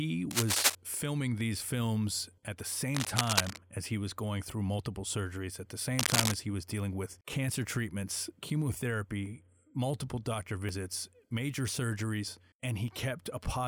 he was filming these films at the same time as he was going through multiple surgeries, at the same time as he was dealing with cancer treatments, chemotherapy, multiple doctor visits, major surgeries, and he kept a positive